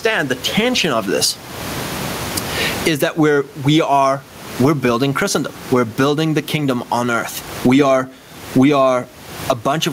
understand, the tension of this, is that we're we are we're building Christendom. We're building the kingdom on earth. We are we are a bunch of